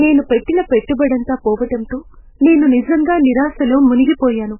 నేను పెట్టిన పెట్టుబడంతా పోవటంతో నేను నిజంగా నిరాశలో మునిగిపోయాను.